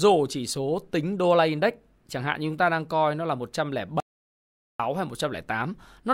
dù chỉ số tính đô la index chẳng hạn như chúng ta đang coi nó là 107, hay 108, nó